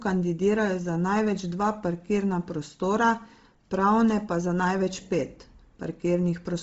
kandidirajo za največ dva parkirna prostora, pravne pa za največ pet parkirnih